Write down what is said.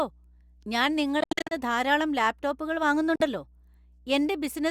ഞാൻ നിങ്ങളിൽ നിന്ന് ധാരാളം ലാപ്ടോപ്പുകൾ വാങ്ങുന്നുണ്ടല്ലോ. എന്‍റെ ബിസിനസ്സ്